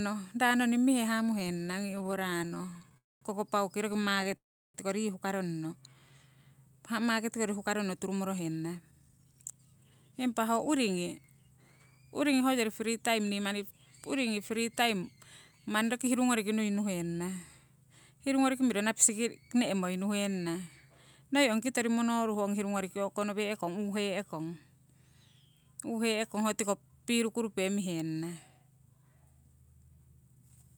raanoning mihe hamuhenana ongi owo raano kokopauki roki market kori yii hukaronno, market kori hukaronno turumorohenana. Impa ho uringi, uringi hoyori free time nii manni uringi free time manni roki huri ngoriki nui nuhenana, hiru ngoriki miro nabisiki ne'moi nuhenana. Noi ong kitori monoruh ong huri o'konowee'kong, uuhee'kong, uuhee'kong, ho tiko pirukurepe mihenana.